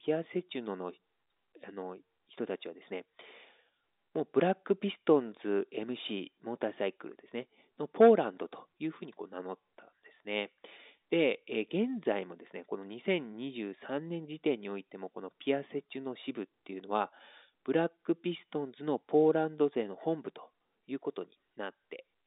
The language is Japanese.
ピア・セチュノのあの人たちはですね、もうブラックピストンズ MC モーターサイクルですね、のポーランドというふうにこう名乗ったんですね。で、え現在もですね、この2023年時点においても、このピアセチュノ支部っていうのは、ブラックピストンズのポーランド勢の本部ということになって